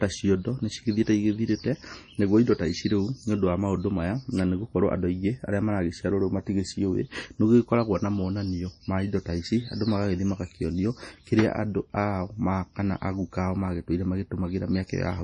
ta ciondo nĩ cigĩthiĩte igĩthirĩte naguo indo ta ici rĩu, nĩũndũ wa maũndũ maya nĩ gũkorwo andũ aingĩ, arĩa maragĩciarwo rĩu matigĩciũwĩ, nĩ gũgĩkoragwo na monanio ma indo ta ici, andũ magagĩthiĩ magakĩonio kĩrĩa andũ ao kana aguka ao magĩtũire magĩtũmagĩra mĩaka ĩyo ya hau